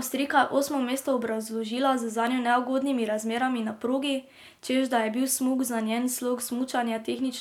Avstrijka je osmo mesto obrazložila z zanjo neugodnimi razmerami na progi, češ da je bil smuk za njen slog smučanja tehnično